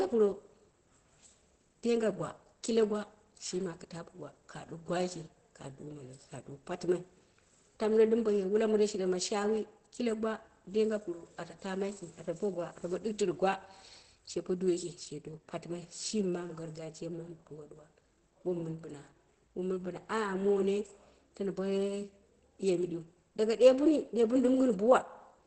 puro, denga gwa kile gwa shimi aka ta bo gwa ka ɗɨg gwa yiki laki ka do patimai. Tamno ɗɨm bo ye wule mondo, shirema shaawi kile gwa deng puro ata taa yiki ata bo gwa ata bo ɗɨutɨru gwa yiki she do pati mai shimi gargajiya mama mɨ ɗuwa-ɗuwa. Wom min bina, mɨn bina ah moone tano bo ye ɗiu, mɨ ɗɨu daga deebuni, deebuni mɨ duwa mɨn ye buwa